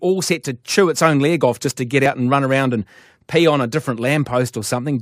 all set to chew its own leg off just to get out and run around and pee on a different lamppost or something.